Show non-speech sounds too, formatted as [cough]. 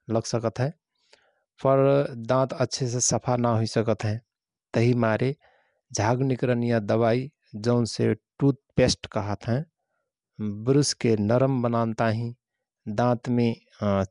लगसकतहय । पर दाँत अच्छेसे सफा नाहुइृसकत हय । तहि मारे झाग निकरनिया दवाई जौनसे टुथपेष्ट कहत हयं । बु्रसके नरम बनानताहिँ दाँतमे [hesitation]